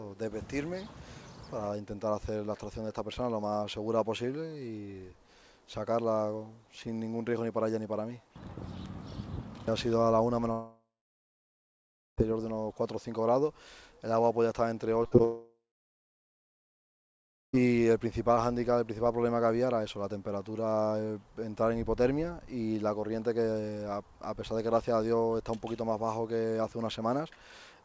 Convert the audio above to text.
desvestirme para intentar hacer la extracción de esta persona lo más segura posible y sacarla sin ningún riesgo ni para ella ni para mí. Ha sido a la una menos exterior de unos 4 o 5 grados, el agua podía estar entre 8 y el principal el principal problema que había era eso, la temperatura, eh, entrar en hipotermia y la corriente que, a, pesar de que gracias a Dios está un poquito más bajo que hace unas semanas,